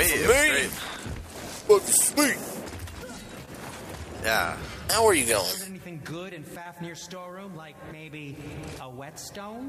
for me. Great. But sweet. Yeah. Now where are you going? Is anything good in Fafnir's storeroom? Like maybe a whetstone?